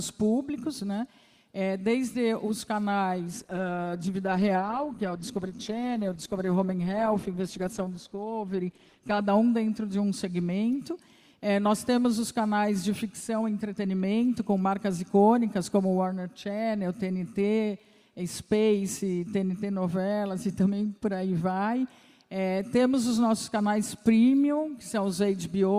públicos, né? É, desde os canais uh, de vida real, que é o Discovery Channel, o Discovery Home and Health, Investigação Discovery, cada um dentro de um segmento. É, nós temos os canais de ficção e entretenimento, com marcas icônicas como Warner Channel, TNT, Space, TNT Novelas e também por aí vai. É, temos os nossos canais premium, que são os HBOs,